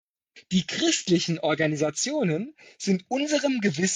Die christlichen Organisationen sind unserem Gewissen